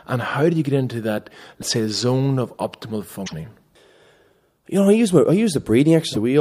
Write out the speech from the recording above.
And how did you get into that, let's say, zone of optimal functioning? you know, I use my, I use the breathing exercise that we